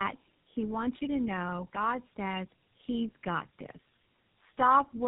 He wants you to know God says He's got this. Stop